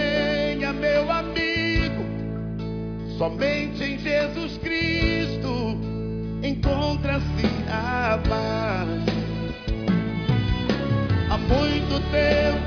venha, meu amigo. Somente em Jesus Cristo encontra-se a paz. Há muito tempo